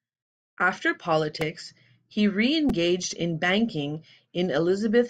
After politics, he re-engaged in banking in Elizabeth,